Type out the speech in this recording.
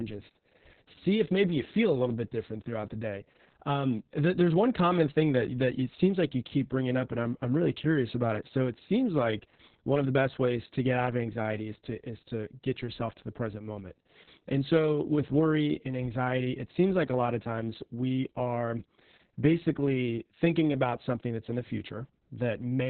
and just see if maybe you feel a little bit different throughout the day. Um, th- there's one common thing that that it seems like you keep bringing up, and I'm I'm really curious about it. So it seems like one of the best ways to get out of anxiety is to is to get yourself to the present moment. And so with worry and anxiety, it seems like a lot of times we are basically thinking about something that's in the future that may